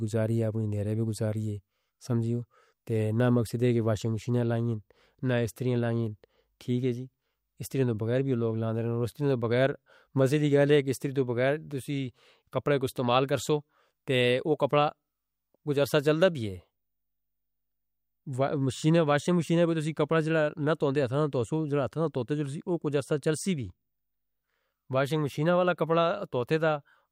گزاریا اپنی نیرے بھی گزاریا سمجھو تے نہ مقصد ہے کہ واشنگ مشینہ لگین نہ استریاں لگین ٹھیک ہے جی استریاں نو بغیر بھی لوگ لاندھ رہے ہیں اور استریاں نو بغیر مزہ دی گال ہے کہ استری تو بغیر تسی کپڑا کچھ استعمال کرسو تے وہ کپڑا کچھ عرصہ چل دا دی ہے واشنگ مشینہ والا کپڑا توتے دا